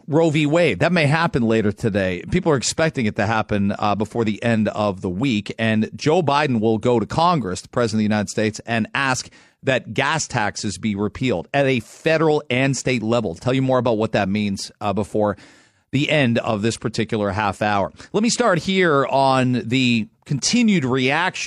Roe v. Wade. That may happen later today. People are expecting it to happen uh, before the end of the week, and Joe Biden will go to Congress, the President of the United States, and ask that gas taxes be repealed at a federal and state level. Tell you more about what that means uh, before the end of this particular half hour. Let me start here on the continued reaction